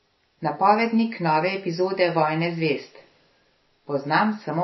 Napovednik nove epizode Vojne zvezd: "Poznam samo